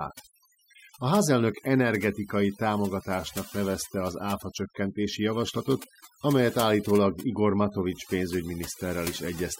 A házelnök energetikai támogatásnak nevezte az áfa csökkentési javaslatot, amelyet állítólag Igor Matovics pénzügyminiszterrel is